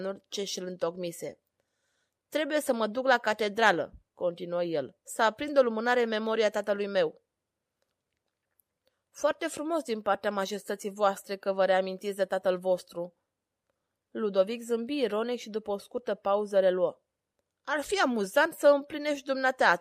ce și-l întocmise. Trebuie să mă duc la catedrală, continuă el, să aprind o lumânare în memoria tatălui meu. Foarte frumos din partea majestății voastre că vă reamintiți de tatăl vostru. Ludovic zâmbi ironic și după o scurtă pauză reluă. Ar fi amuzant să împlinești dumneata